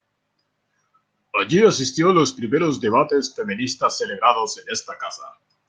Allí asistió a los primeros debates feministas celebrados en esta casa.